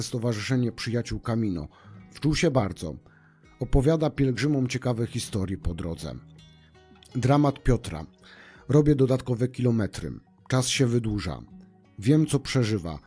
Stowarzyszenia Przyjaciół Kamino. Wczuł się bardzo. Opowiada pielgrzymom ciekawe historie po drodze. Dramat Piotra. Robię dodatkowe kilometry. Czas się wydłuża. Wiem, co przeżywa.